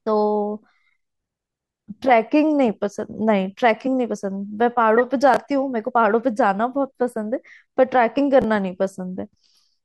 तो ट्रैकिंग नहीं पसंद नहीं ट्रैकिंग नहीं पसंद मैं पहाड़ों पे जाती हूँ मेरे को पहाड़ों पे जाना बहुत पसंद है पर ट्रैकिंग करना नहीं पसंद है